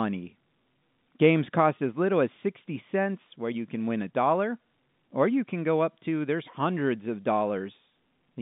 money. Games cost as little as 60 cents, where you can win a dollar, or you can go up to there's hundreds of dollars that